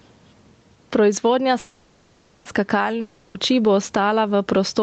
Proizvodnja skakalnih smuči bo ostala v prostorih